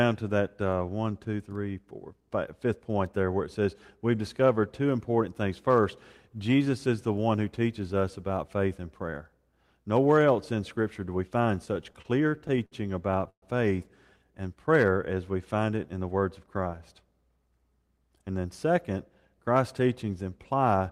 down to that uh, one, two, three, four, five, fifth point there where it says, We've discovered two important things. First, Jesus is the one who teaches us about faith and prayer. Nowhere else in Scripture do we find such clear teaching about faith and prayer as we find it in the words of Christ. And then, second, Christ's teachings imply